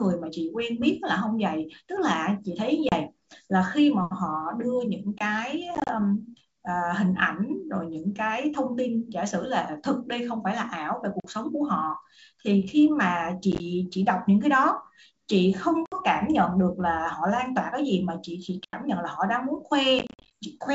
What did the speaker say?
người mà chị quen biết là không vậy tức là chị thấy như vậy là khi mà họ đưa những cái um, à, hình ảnh rồi những cái thông tin giả sử là thực đây không phải là ảo về cuộc sống của họ thì khi mà chị chị đọc những cái đó chị không có cảm nhận được là họ lan tỏa cái gì mà chị chỉ cảm nhận là họ đang muốn khoe chị khoe